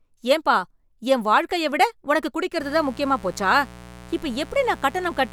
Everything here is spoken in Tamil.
ஏன்பா என் வாழ்க்கைய விட உனக்கு குடிக்கிறது தான் முக்கியமாப் போச்சா, இப்ப எப்படி நான் கட்டணம்